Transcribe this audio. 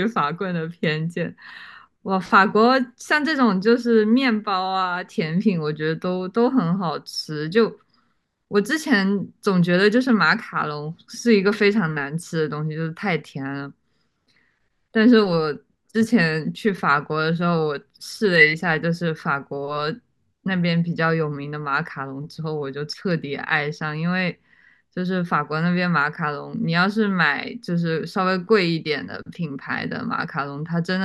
于法棍的偏见。哇，法国像这种就是面包啊、甜品，我觉得都都很好吃。就我之前总觉得就是马卡龙是一个非常难吃的东西，就是太甜了。但是我之前去法国的时候，我试了一下，就是法国那边比较有名的马卡龙之后，我就彻底爱上，因为就是法国那边马卡龙，你要是买就是稍微贵一点的品牌的马卡龙，它真